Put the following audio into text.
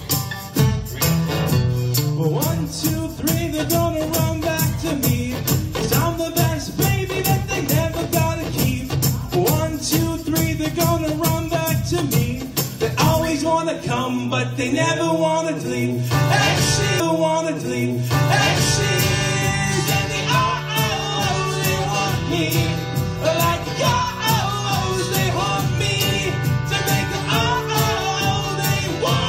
One, two, three, they're gonna run back to me Cause I'm the best baby that they never gotta keep One, two, three, they're gonna run back to me always wanna come, but they never wanna leave. she.